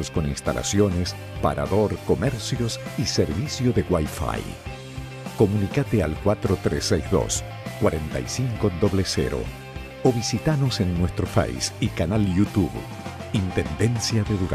con instalaciones, parador, comercios y servicio de Wi-Fi. Comunícate al 4362-4500 o visítanos en nuestro Face y canal YouTube, Intendencia de